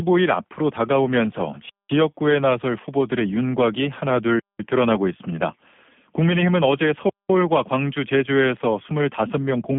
55일 앞으로 다가오면서 지역구에 나설 후보들의 윤곽이 하나둘 드러나고 있습니다. 국민의힘은 어제 서울과 광주, 제주에서 25명